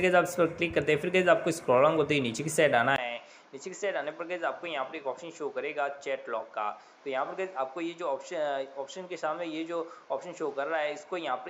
कैसे आप इस पर क्लिक करते हैं फिर कैसे आपको स्क्रॉलिंग होते ही नीचे की साइड आना है नीचे की साइड आने पर कैसे आपको यहाँ पर एक ऑप्शन शो करेगा चैट लॉक का तो यहाँ पर कैसे आपको ये जो ऑप्शन ऑप्शन के सामने ये जो ऑप्शन शो कर रहा है इसको यहाँ पर